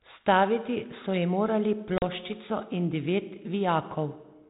Vstaviti so ji morali ploščico in devet vijakov.